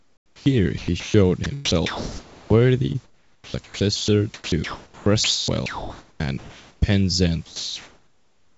Here he showed himself a worthy successor to Cresswell and Penzance.